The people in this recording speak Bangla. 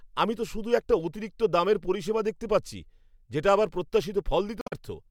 আমি তো শুধু একটা অতিরিক্ত দামের পরিষেবা দেখতে পাচ্ছি, যেটা আবার প্রত্যাশিত ফল দিতেও ব্যর্থ।